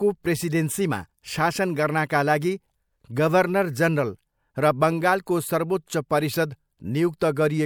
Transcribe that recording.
प्रेसिडेन्सीमा शासन गर्नाका लागि गभर्नर जनरल र बङ्गालको सर्वोच्च परिषद नियुक्त गरिएको